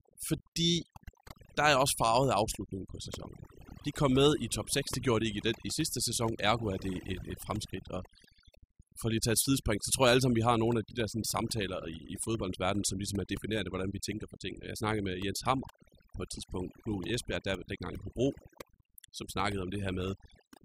fordi der er også farvet afslutningen på sæsonen. De kom med i top 6, det gjorde de ikke i, den, i sidste sæson, ergo er det et, et fremskridt. Og for lige at tage et sidespring, så tror jeg alle sammen, vi har nogle af de der sådan, samtaler i, i fodboldens verden, som ligesom er definerende, hvordan vi tænker for ting. Jeg snakkede med Jens Hammer på et tidspunkt, nu i Esbjerg, der, dengang i Hobro, som snakkede om det her med,